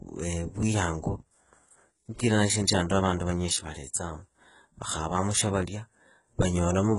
vuyangu. mupira nee shindu shya ndolaa vandu vanyishi valitsaamu. Vakhaavamu shyavalia. vanyolamu